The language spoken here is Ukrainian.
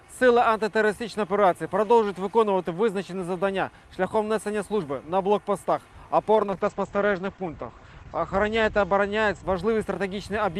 Сили антитерористичної операції продовжують виконувати визначені завдання шляхом несення служби на блокпостах, опорних та спостережних пунктах. Охороняють та обороняють важливі стратегічні